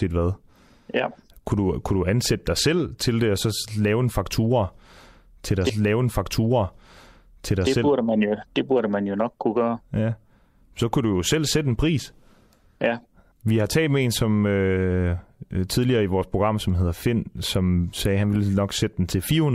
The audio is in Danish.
hvad. Ja. Kunne du, kunne du ansætte dig selv til det, og så lave en faktura til dig det selv? Burde man jo, det burde man jo nok kunne gøre. Ja. Så kunne du jo selv sætte en pris. Ja, vi har talt med en, som øh, øh, tidligere i vores program, som hedder Finn, som sagde, at han ville nok sætte den til 400